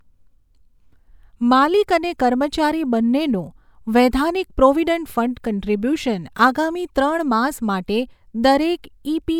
માલિક અને કર્મચારી બંનેનું વૈધાનિક પ્રોવડંટ ફંડ કોન્ટ્રીબ્યુશન આગામી ત્રણ માસ માટે દરેક